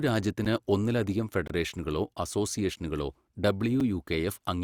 രാജ്യത്തിന് ഒന്നിലധികം ഫെഡറേഷനുകളോ അസോസിയേഷനുകളോ ഡബ്ല്യൂ യൂ കെ എഫ്